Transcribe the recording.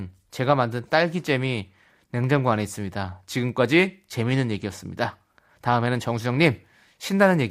제가 만든 딸기잼이 냉장고 안에 있습니다. 지금까지 재밌는 얘기였습니다. 다음에는 정수정님 신나는 얘기